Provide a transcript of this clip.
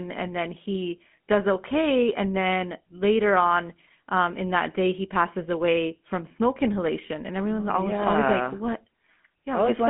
and then he does okay. And then later on um, in that day, he passes away from smoke inhalation. And everyone's oh, always, yeah. always like, what? Yeah, I always